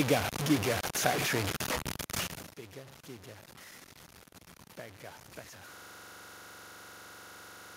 bigger gigafactory. Bigger giga Better.